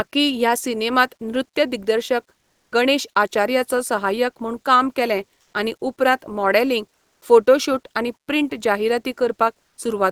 खाकी ह्या सिनेमांत नृत्य दिग्दर्शक गणेश आचार्याचो सहाय्यक म्हणून काम केलें आनी उपरांत मॉडेलिंग, फोटो शूट आनी प्रिंट जाहिराती करपाक सुरवात